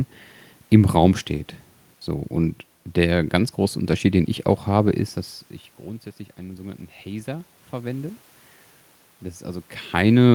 im Raum steht. So, und der ganz große Unterschied, den ich auch habe, ist, dass ich grundsätzlich einen sogenannten Hazer verwende. Das ist also keine